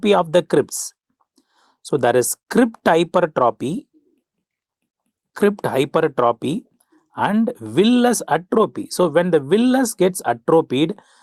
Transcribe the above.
of the crypts. So, there is crypt hypertrophy, crypt hypertrophy and villus atrophy. So, when the villus gets atrophied,